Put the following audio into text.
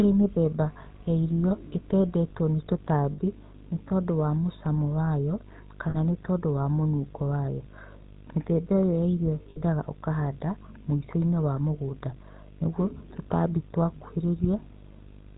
mĩthemba ya irio itendetwo nĩ tũtambi nĩ tondũ wa mũcamo wa yo kana nĩ tondũ wa mũnungo wa yo. Mĩthemba ĩyo ya irio yendaga ũkahanda muico-inĩ wa mũgũnda nĩguo tũtambi twakuhĩrĩria